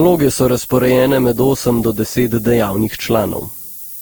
Naloge so razporejene med osem do deset dejavnih članov.